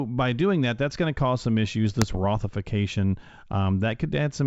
by doing that, that's going to cause some issues. This Rothification um, that could add